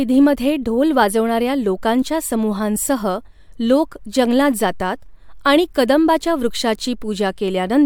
विधीमध्ये ढोल वाजवणाऱ्या लोकांच्या समूहांसह लोक जंगलात जातात आणि कदंबाच्या वृक्षाची पूजा केल्यानंतर